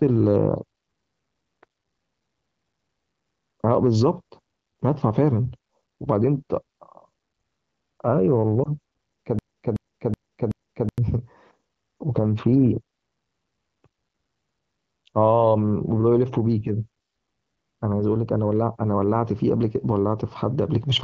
ال اه بالظبط مدفع فعلا وبعدين ط- ايوه والله كانت وكان في اه م- وبدأوا يلفوا بيه كده انا عايز اقول لك انا ولع انا ولعت فيه قبل كده ولعت في حد قبل كده مش في